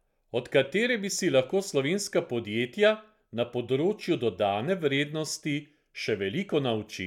od katere bi si lahko slovenska podjetja na področju dodane vrednosti še veliko naučila!